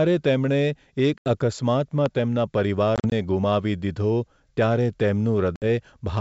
તેમણે એક અકસ્માતમાં તેમના પરિવારને ગુમાવી દીધો ત્યારે તેમનું હૃદય